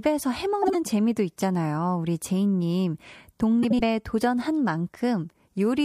집에서 해 먹는 재미도 있잖아요. 우리 제이님 독립에 도전한 만큼 요리도